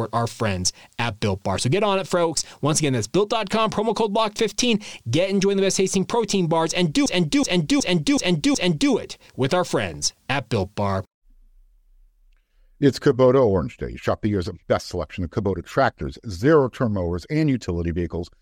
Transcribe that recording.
support our friends at Built Bar. So get on it, folks. Once again, that's built.com, promo code LOCK15. Get and join the best tasting protein bars and do it with our friends at Built Bar. It's Kubota Orange Day. Shop the year's best selection of Kubota tractors, zero turn mowers, and utility vehicles,